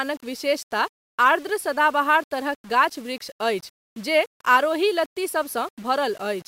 विशेषता आर्द्र सदाबहार तरहक गाछ वृक्ष अछि जे आरोही लत्ती सबसँ भरल अछि।